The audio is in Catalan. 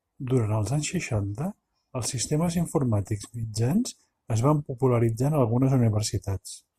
Durant els anys seixanta, els sistemes informàtics mitjans es van popularitzar en algunes universitats.